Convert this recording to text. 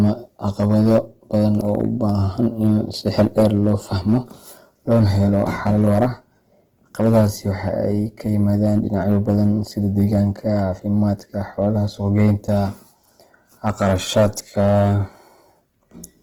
balse sidoo kale waxay la timaaddaa caqabado badan oo u baahan in si xeel dheer loo fahmo loona helo xalal waara. Caqabadahaasi waxay ka yimaadaan dhinacyo badan sida deegaanka, caafimaadka xoolaha, suuq-geynta, kharashaadka